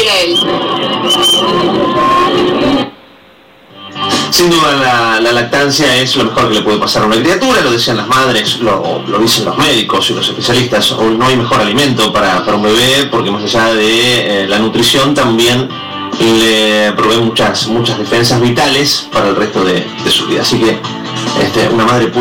quiera él. Sin duda la, lactancia es lo mejor que le puede pasar a una criatura, lo decían las madres, lo, dicen los médicos y los especialistas, no hay mejor alimento para, un bebé porque más allá de eh, la nutrición también le provee muchas, muchas defensas vitales para el resto de, su vida. Así que este, una madre puede